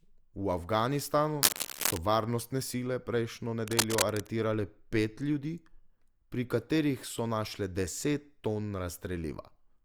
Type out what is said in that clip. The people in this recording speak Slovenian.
V Afganistanu so varnostne sile prejšnjo nedeljo aretirale pet ljudi, pri katerih so našle deset ton razstreliva.